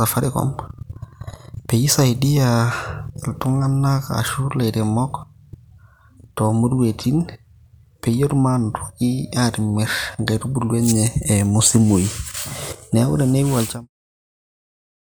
Safaricom, peyie isaidia iltung'anak ashu ilairemok tomuruaitin, peyie etum anotoki atimir inkaitubulu enye eimu isimui. Neeku teneu olchamba lino